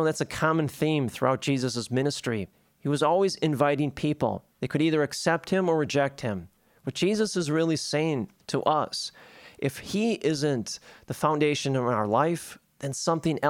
that's a common theme throughout Jesus' ministry. He was always inviting people. They could either accept him or reject him. What Jesus is really saying to us if he isn't the foundation of our life, then something